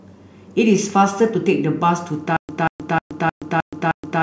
it is faster to take the bus to Tai